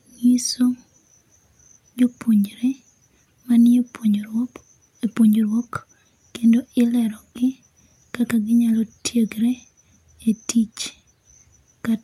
nyiso jopuonjre manie puonjruok e puonjruok kendo ilerogi kendo ilerogi kaka ginyalo tiegre etich kata